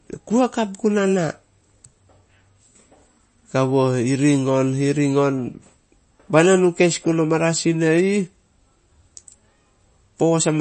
"E kuo hakap guna na." Kawo hiring on- hiring on. Bana nu keis guno marasin e ih, poos